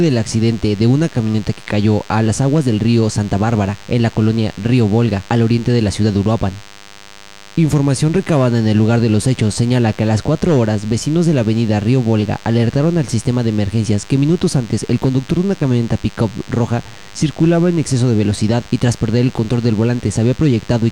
del accidente de una camioneta que cayó a las aguas del río Santa Bárbara en la colonia Río Volga, al oriente de la ciudad de Uruapan. Información recabada en el lugar de los hechos señala que a las 4 horas vecinos de la avenida Río Volga alertaron al sistema de emergencias que minutos antes el conductor de una camioneta pickup roja circulaba en exceso de velocidad y tras perder el control del volante se había proyectado y